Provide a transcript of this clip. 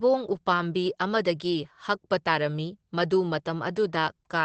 ꯎꯄꯥꯝꯕꯤ ꯑꯃꯗꯒꯤ ꯍꯛꯄ ꯇꯥꯔꯝꯃꯤ, ꯃꯗꯨ ꯃꯇꯝ ꯑꯗꯨꯗ